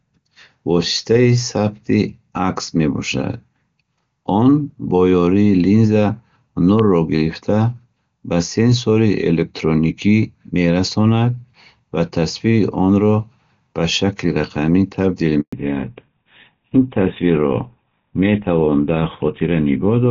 воситаи сабти акс мебошад. Он бо ёрии линза нурро гирифта, ба сенсори электроникӣ мерасонад ва тасвири онро ба шакли рақамӣ табдил медиҳад. Ин тасвирро метавон дар хотира нигоҳ